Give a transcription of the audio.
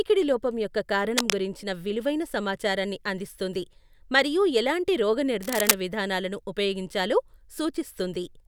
వినికిడి లోపం యొక్క కారణం గురించిన విలువైన సమాచారాన్ని అందిస్తుంది మరియు ఎలాంటి రోగనిర్ధారణ విధానాలను ఉపయోగించాలో సూచిస్తుంది.